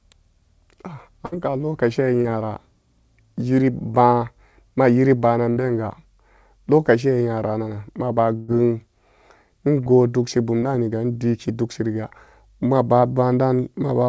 a anka lokaci an enyara nyiripbaan ma nyiri bunan bega lokaci an nyarananama maba geun ingo dugshi bumduniga indiki dugshiriga maba pbaandan maba